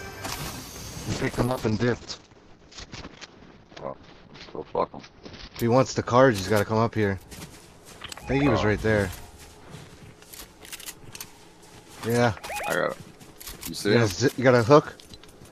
He picked him up and dipped. Oh, let's go fuck him. If he wants the cards, he's gotta come up here. I think he was oh. right there. Yeah. I got it. You see you got, you got a hook?